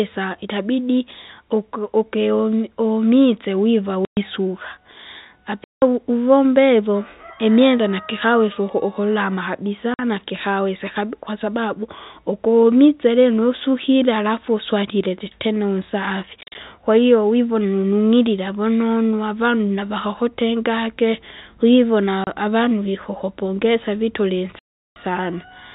itabidi uku- ukiu- umize wiva wisuka. Apya uvu- uvombe ivo imwenda nakikawesa uku- ukulama kabisa, nakikawesa kabi kwasababu ukumitse lino usukire alafu uwalile litena unsaaf. Kwahiyo wivona unung'irira vunonu avanu navaka kutengage, wivona avanu vikukupongeza vitu ulinsafi sana.